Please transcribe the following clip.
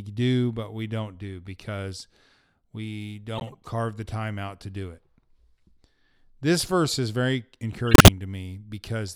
do but we don't do because we don't carve the time out to do it this verse is very encouraging to me because